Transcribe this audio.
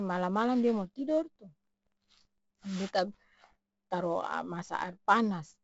malam-malam dia mau tidor tu beta taro masa aer panas,